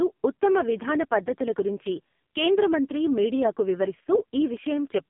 ఉత్తమ విధాన పద్ధతుల గురించి కేంద్రమంత్రి మీడియాకు వివరిస్తూ ఈ విషయం